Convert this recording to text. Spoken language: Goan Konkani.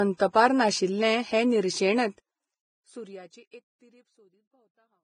अंतपार नाशिल्ले हे निर्शेणेंत सुर्याची एक तिरीप सोदीत भोंवतां हांव.